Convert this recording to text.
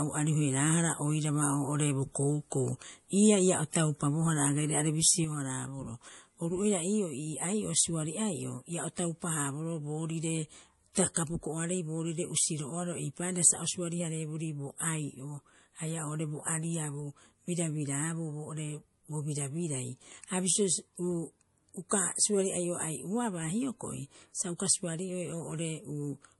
au aruheraahara oiraba oo'ore bo koukou. Ii'aa ia otaupabohara aga'ire are bisio- haraboroo, oru oira ii'oo ii ai'o suari ai'o ia otaupa- haaboroo boorire ta kapuko'oarei boorire usiro'oaro eipaareha sa o surihareeborii bo ai'o haia oo'ore bo ariabuu birabiraaboo boo'ore bo birabirai. Ha bisio uka suari ai'o ai'oabaa hioko'i sa uka suariraa oo'ore